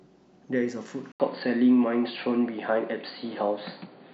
There IS A Food Court Selling Minestrone behind Epsie's House